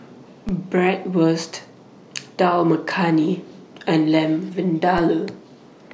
Bratwurst Dal Makhani and Lamb Vindaloo